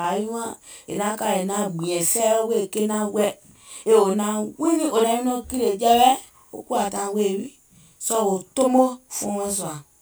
vàa wi màŋ, è naŋ kɔ̀ è naŋ gbìɛ̀ŋ fɛi wèè kenȧŋ wɛɛ̀ yèè wò naŋ wiinìŋ wò naŋ wi nɔŋ kìlè jɛwɛ, wo kuwà taìŋ weè wi, sɔɔ̀ wo tomo fuɔŋ wɛɛ̀ sùà. zz